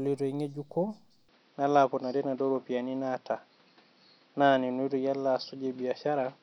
nkoitoi ngejuko patumoki atoponaa biashara